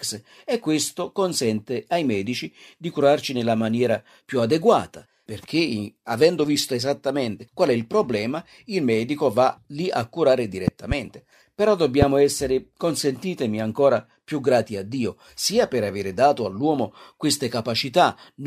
X e questo consente ai medici di curarci nella maniera più adeguata perché avendo visto esattamente qual è il problema, il medico va lì a curare direttamente. Però dobbiamo essere, consentitemi ancora, più grati a Dio, sia per avere dato all'uomo queste capacità